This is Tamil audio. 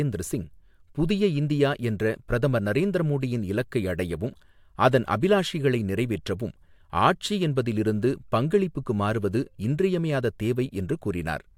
ஜிதேந்திர சிங், புதிய இந்தியா என்ற பிரதமர் நரேந்திர மோடியின் இலக்கை அடையவும், அதன் அபிலாஷைகளை நிறைவேற்றவும், ஆட்சி என்பதில் இருந்து பங்களிப்புக்கு மாறுவது இன்றியமையாத தேவை என்று கூறினார்.